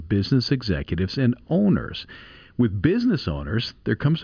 business executives and owners. With business owners, there comes